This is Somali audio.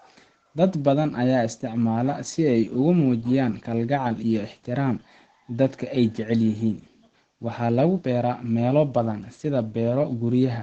iyo ixtiraam